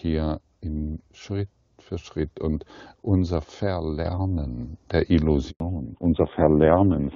hier im Schritt für Schritt und unser Verlernen der Illusion, unser Verlernen